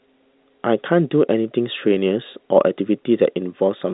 I can't do anything strenuous or activities that involve submerging